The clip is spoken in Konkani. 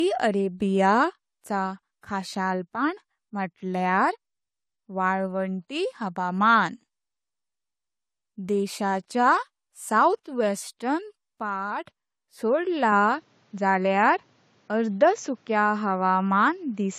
अरेबिया चा खासाळपान म्हुटल्यार वाळवंटी हावामान। देशाच्या साउथवेस्टर्न पार्ट सोडलां जाल्यार अर्धसुक्या हावामान